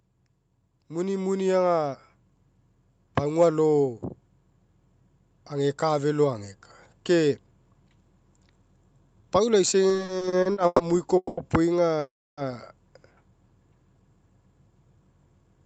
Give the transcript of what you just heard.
Munimuni aga pagua alo ageka felo ageka ke pau laisa aga gaina amui kopoga aga